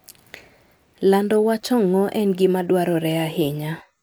Lando wach ong'o en gima dwarore ahinya.